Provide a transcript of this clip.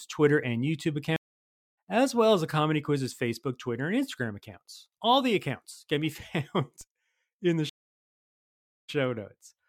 Twitter and YouTube accounts, as well as the Comedy Quiz's Facebook, Twitter, and Instagram accounts. All the accounts can be found in the show notes.